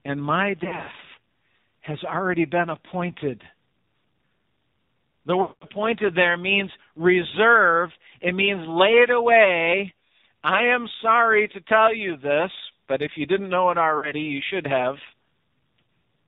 and my death has already been appointed. The appointed there means reserved, it means laid away. I am sorry to tell you this, but if you didn't know it already, you should have.